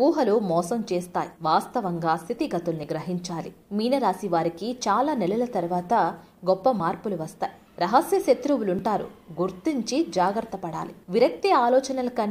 ఊహలు మోసం చేస్తాయి వాస్తవంగా స్థితిగతుల్ని గ్రహించాలి మీనరాశి వారికి చాలా నెలల తర్వాత గొప్ప మార్పులు వస్తాయి రహస్య శత్రువులుంటారు గుర్తించి జాగ్రత్త పడాలి విరక్తి ఆలోచనల